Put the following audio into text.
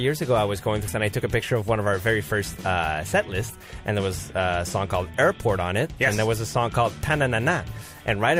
years ago I was going through and I took a picture of one of our very first uh, set lists and there was a song called Airport on it. Yes. And there was a song called Tananana. And right